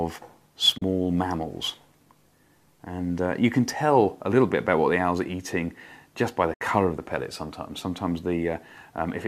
small mammals. And uh, you can tell a little bit about what the owls are eating just by the colour of the pellet sometimes. Sometimes the, uh, um, if